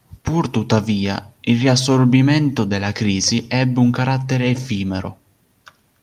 Purtuttavia il riassorbimento della crisi ebbe un carattere effimero.